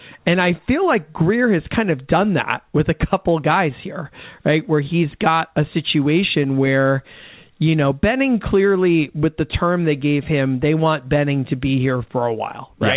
And I feel like Grier has kind of done that with a couple guys here, right? Where he's got a situation where, you know, Benning clearly, with the term they gave him, they want Benning to be here for a while. Right.